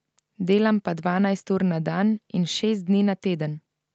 Delam pa dvanajst ur na dan in šest dni na teden.